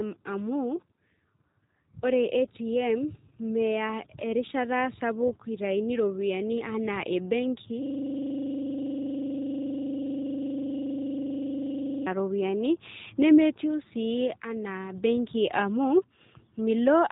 amu ore ATM, meya erishata sapuk itayuni iropiyiani anaa ebenki ropiyiani , nemetii sii anaa benki amu Milo